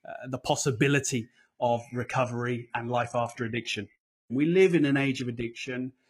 uh, the possibility of recovery and life after addiction. We live in an age of addiction